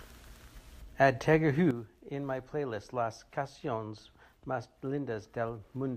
add tiger hu in my playlist Las Canciones Más Lindas Del Mundo